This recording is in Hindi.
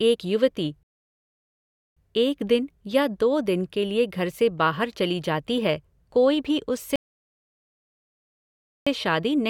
एक युवती एक दिन या दो दिन के लिए घर से बाहर चली जाती है कोई भी उससे शादी